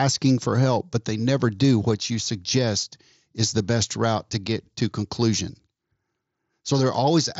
asking for help, but they never do what you suggest is the best route to get to conclusion. So they're always